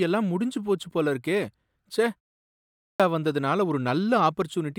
எல்லாம் முடிஞ்சுபோச்சு போல இருக்கே! ச்சே, வந்ததுனால ஒரு நல்ல ஆப்பர்சுனிட்டிய